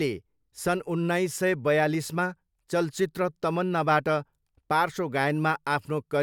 सन् उन्नाइस सय बयालिसमा चलचित्र तमन्नाबाट पार्श्व गायनमा आफ्नो